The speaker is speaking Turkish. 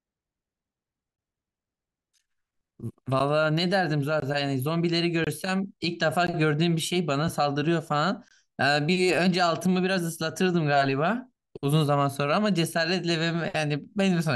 Valla ne derdim zaten yani zombileri görsem ilk defa gördüğüm bir şey bana saldırıyor falan. Ee, bir önce altımı biraz ıslatırdım galiba uzun zaman sonra ama cesaretle ve yani benim